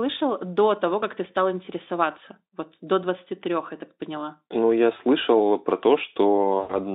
слышал до того, как ты стал интересоваться? Вот до 23, я так поняла. Ну, я слышал про то, что